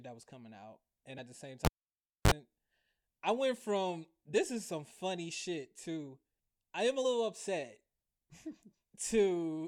that was coming out. And at the same time, wasn't I went from this is some funny shit to I am a little upset to